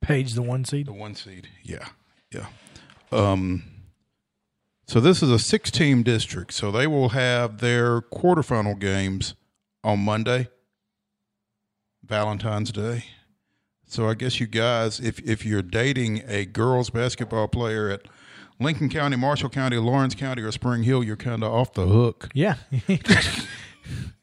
Page the one seed. The one seed. Yeah, yeah. Um, so this is a six-team district. So they will have their quarterfinal games on Monday, Valentine's Day. So I guess you guys, if if you're dating a girls basketball player at Lincoln County, Marshall County, Lawrence County, or Spring Hill, you're kind of off the hook. Yeah.